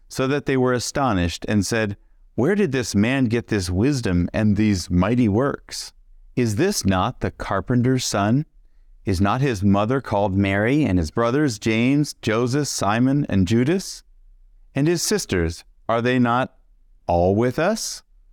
so that they were astonished and said where did this man get this wisdom and these mighty works is this not the carpenter's son is not his mother called Mary and his brothers James Joseph Simon and Judas and his sisters are they not all with us